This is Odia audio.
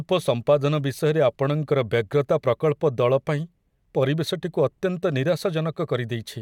ସମ୍ପାଦନ ବିଷୟରେ ଆପଣଙ୍କର ବ୍ୟଗ୍ରତା ପ୍ରକଳ୍ପ ଦଳ ପାଇଁ ପରିବେଶଟିକୁ ଅତ୍ୟନ୍ତ ନିରାଶାଜନକ କରିଦେଇଛି।